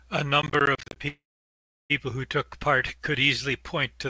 A number of the people who took part could easily point to